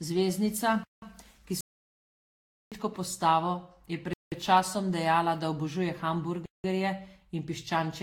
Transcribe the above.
Zvezdnica, ki se vitko postavo, je pred časom dejala, da obožuje hamburgerje in piščančje